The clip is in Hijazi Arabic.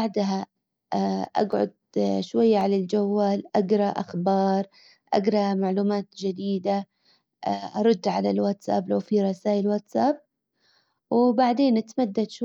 اقعد شوية على الجوال اقرا اخبار. اقرا معلومات جديدة ارد على الواتساب لو في رسايل واتساب وبعدين اتمدت